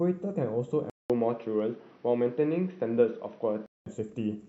operator can also enrol more children while maintaining standards of quality and safety